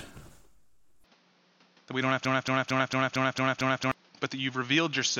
that we don't have to but that you've revealed